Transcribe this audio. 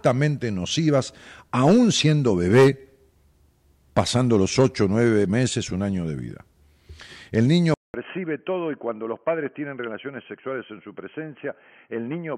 altamente nocivas, aún siendo bebé, pasando los 8, 9 meses, un año de vida. El niño percibe todo y cuando los padres tienen relaciones sexuales en su presencia, el niño